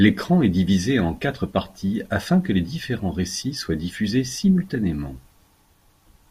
L'écran est divisé en quatre parties afin que les différents récits soient diffusés simultanément.